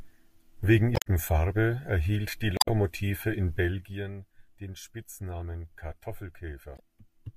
Wegen Farbe erhielt die Lokomotive in Belgien den Spitznamen "Kartoffelkäfer".